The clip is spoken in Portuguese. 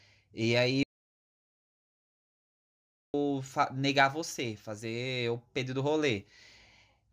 E aí eu negar você, fazer eu perder do rolê